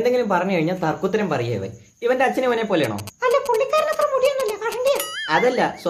എന്തെങ്കിലും പറഞ്ഞു കഴിഞ്ഞാൽ തർക്കുത്തരം പറയുക ഇവന്റെ അച്ഛനും ഇവനെ പോലെയാണോ അല്ല പുള്ളിക്കാരൻ അതല്ല